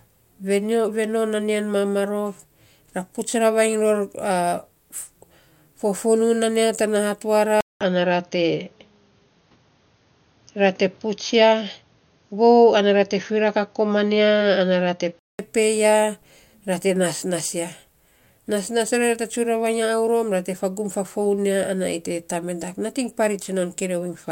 venio veno nan yan mam rof, puts ravainy ror fo funuu nan ya tan hatwara ana ra te ra te puts ya, vou ana ra te firak a komman ya, ana ra te pepe ya, ra te nasnas ya, nasnas ror ya, ra te tsun ravainy a aurom, ra te fagum fa foun ya, ai te tamedak, nat iny parits non korio iny